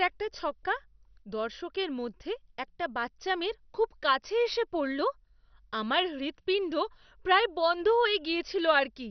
একটা ছক্কা দর্শকদের মধ্যে একটা বাচ্চা মেয়ের খুব কাছে এসে পড়ল আমার হৃৎপিণ্ড প্রায় বন্ধ হয়ে গিয়েছিল আর কি।